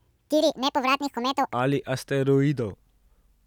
Tiri nepovratnih kometov ali asteroidov.